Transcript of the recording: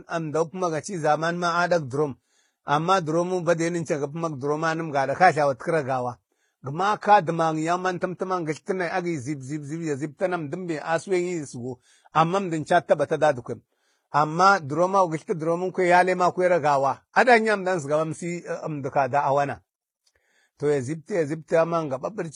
amma da pumagaci zama ma dadek durom amma durom baden encaga pumak duromnen gada kajlawara gawa, gumaka dumin tumtuman gitltuna agi zip zip ya ziptana emdun a suwun ezgo, amma emdi cattan bata dadgum amma duromau gitltu duromen kwaya yalema kwira gawa adan ye emdan esgo emsi emdi kada a wana to yazipta yazipta yaziptayauman ga baburci